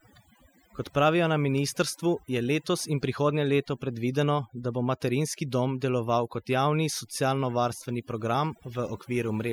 Kot pravijo na ministrstvu, je letos in prihodnje leto predvideno, da bo materinski dom deloval kot javni socialnovarstveni program v okviru